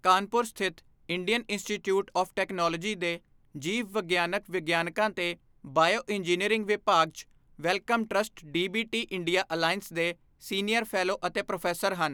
ਕਾਨਪੁਰ ਸਥਿਤ Indian institute of technology ਦੇ ਜੀਵ ਵਿਗਿਆਨਕ ਵਿਗਿਆਨਾਂ ਤੇ ਬਾਇਓਇੰਜੀਨੀਅਰਿੰਗ ਵਿਭਾਗ ਚ Wellcome trust DBT India alliance ਦੇ ਸੀਨੀਅਰ ਫ਼ੈਲੋ ਅਤੇ ਪ੍ਰੋਫ਼ੈਸਰ ਹਨ।